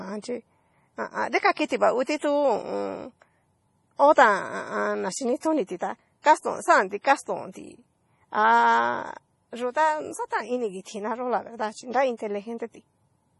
chi dikan kitii va nguti tu. ho o on. otan na ha a an. na xhini toniti ta kastón xanti kastonti ha. yu ta xatan inigi tina yó la verdad chi nra inteligente tí.